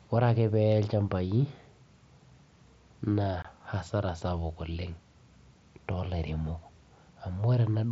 ore ake peye ilchambai naa hasara sapuk oleng tolairemok amu ore enaduo